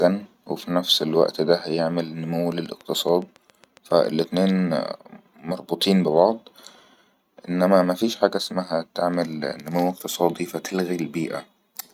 وفي نفس الوقت ده هيعمل نمو للااقتصاد فالتنين مربطين ببعض إنما ما فيش حاجة اسمها تعمل نمو اقتصادي فتلغي البيئة